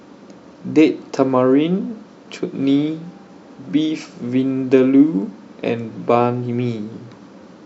Date Tamarind Chutney Beef Vindaloo and Banh MI